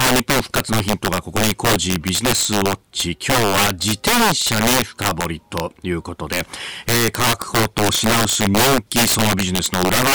日本復活のヒントがここに工事ビジネスウォッチ。今日は自転車に深掘りということで、えー、価格高騰品薄人気、そのビジネスの裏側